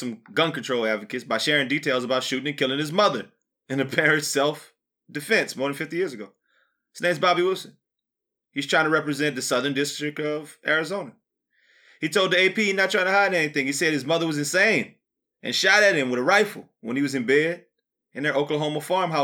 some gun control advocates by sharing details about shooting and killing his mother in apparent self defense more than 50 years ago. His name's Bobby Wilson. He's trying to represent the Southern District of Arizona. He told the AP he's not trying to hide anything. He said his mother was insane and shot at him with a rifle when he was in bed in their Oklahoma farmhouse